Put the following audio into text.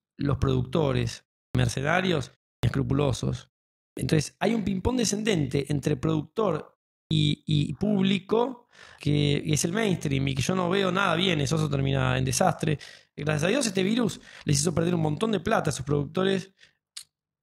los productores, mercenarios, inescrupulosos. Entonces, hay un ping-pong descendente entre productor y, público que es el mainstream y que yo no veo nada bien, eso, eso termina en desastre. Gracias a Dios este virus les hizo perder un montón de plata a sus productores.